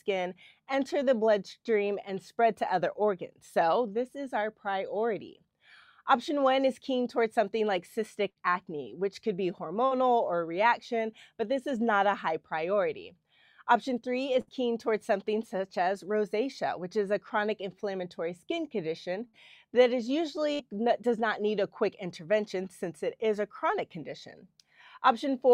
skin, enter the bloodstream, and spread to other organs. So, this is our priority. Option one is keen towards something like cystic acne, which could be hormonal or reaction, but this is not a high priority. Option three is keen towards something such as rosacea, which is a chronic inflammatory skin condition that is usually does not need a quick intervention since it is a chronic condition. Option four